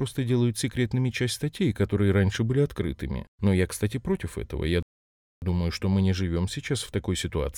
просто делают секретными часть статей, которые раньше были открытыми. Но я, кстати, против этого. Я думаю, что мы не живем сейчас в такой ситуации,